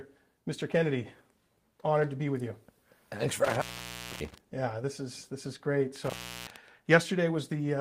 Mr. Kennedy, honored to be with you. Thanks for Yeah, this is this is great. yesterday was the